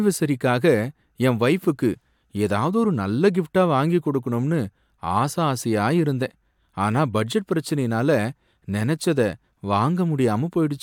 அனிவர்சரிக்காக என் வைஃப்க்கு ஏதாவது ஒரு நல்ல கிஃப்ட்டா வாங்கி கொடுக்கணும்னு ஆசை ஆசையா இருந்தேன். ஆனா பட்ஜெட் பிரச்சினையினால நினைச்சத வாங்க முடியாம போயிடுச்சு.